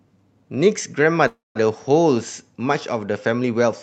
Nick's grandmother holds much of the family wealth